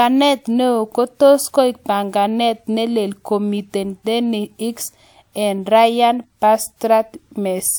panganet neoo kotos koeg panganet ne lel komiten Danny Ings ag Ryard Bertrand meset